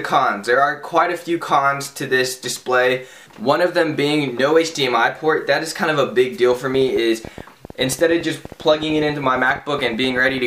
cons. There are quite a few cons to this display. One of them being no HDMI port. That is kind of a big deal for me is instead of just plugging it into my MacBook and being ready to